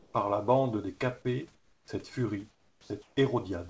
par la bande des Cappets, cette furie, cette Hérodiade.